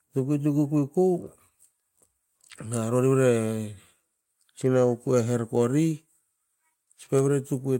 tukui tu kukui ku na rori bre tsianguku e herko ri ats pebret tukui